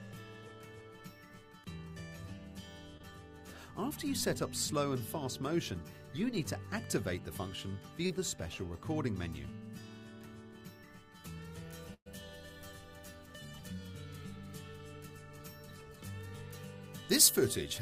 After you set up slow and fast motion, you need to activate the function via the special recording menu. This footage has been